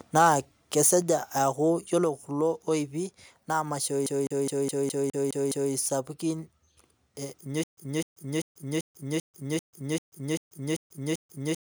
Naa kesej akuu ore kulo loipi naa mashoi sapukin ninye sapukin